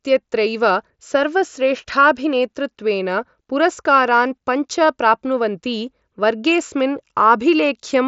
इत्यत्रैव सर्वश्रेष्ठाभिनेतृत्वेन पुरस्कारान् पञ्च प्राप्नुवन्ती, वर्गेस्मिन् आभिलेख्यं